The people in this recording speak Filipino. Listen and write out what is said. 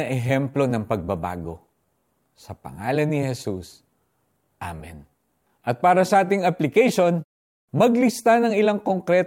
na ehemplo ng pagbabago. Sa pangalan ni Jesus, Amen. At para sa ating application, maglista ng ilang konkretong